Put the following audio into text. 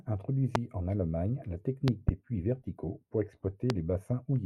introduisit en Allemagne la technique des puits verticaux pour exploiter les bassins houillers.